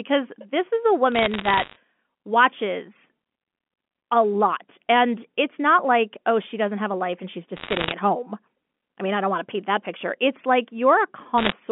because this is a woman that watches a lot and it's not like oh she doesn't have a life and she's just sitting at home. I mean, I don't want to paint that picture. It's like you're a connoisseur